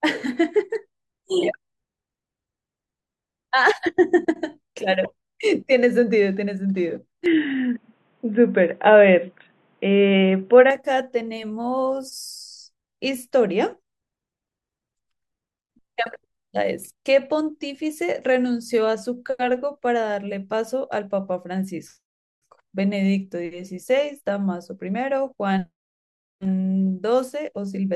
Sí. Claro, tiene sentido, tiene sentido. Súper. A ver, eh, por acá tenemos historia. Esta Es, ¿qué pontífice renunció a su cargo para darle paso al Papa Francisco? ¿Benedicto dieciséis, Damaso primero, Juan doce o Silvestre